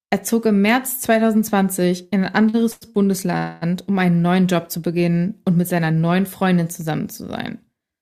Er zog im März 2020 in ein anderes Bundesland, um einen neuen Job zu beginnen und mit seiner neuen Freundin zusammen zu sein.